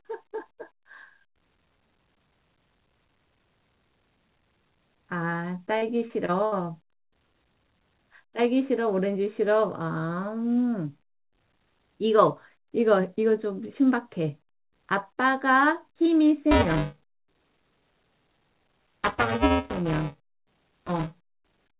아, 딸기 시럽. 딸기 시럽, 오렌지 시럽. 아, 음. 이거, 이거, 이거 좀 신박해. 아빠가 힘이 세면, 아빠가 힘이 세면, 어,